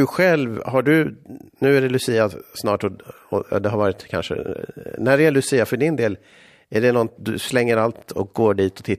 själv, har du, nu är det Lucia snart och, och det har varit kanske, när är Lucia för din del? Är det något du slänger allt och går dit och